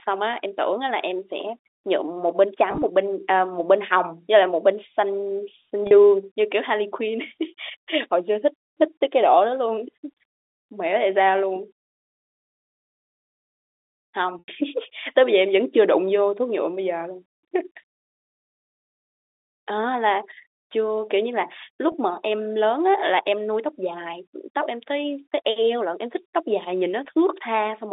xong á em tưởng á là em sẽ nhuộm một bên trắng một bên à, một bên hồng với lại một bên xanh xanh dương như kiểu Harley Quinn hồi xưa thích thích tới cái độ đó luôn mẹ tại sao luôn không tới bây giờ em vẫn chưa đụng vô thuốc nhuộm bây giờ À, là chưa kiểu như là lúc mà em lớn á là em nuôi tóc dài tóc em tới tới eo lận em thích tóc dài nhìn nó thướt tha xong